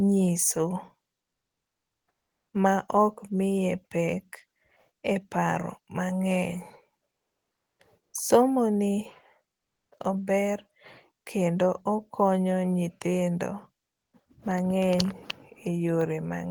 nyiso ma ok miye pek e paro mang'eny. Somo ni ober kendo okonyo nyithindo mang'eny e yore